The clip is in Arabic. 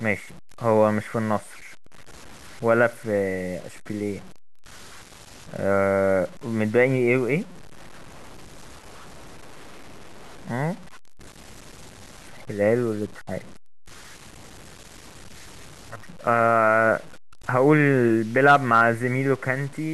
ماشي هو مش في النصر ولا في اشبيليه آه متبقي ايه وايه؟ اه الهلال والاتحاد آه هقول بيلعب مع زميله كانتي